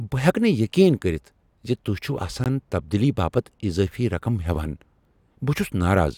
بہٕ ہیٚکہٕ نہٕ یقین کٔرتھ ز تُہۍ چُھو آسان تبدیلی باپت اضٲفی رقم ہیوان ۔ بہٕ چُھس ناراض۔